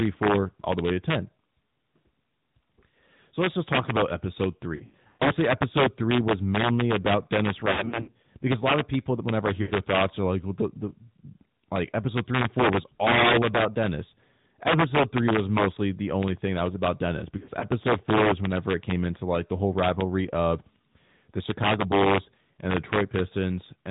four all the way to ten so let's just talk about episode three I would say episode three was mainly about Dennis Rodman because a lot of people that whenever I hear their thoughts are like, well, the, the like episode three and four was all about Dennis. Episode three was mostly the only thing that was about Dennis because episode four is whenever it came into like the whole rivalry of the Chicago Bulls and the Detroit Pistons and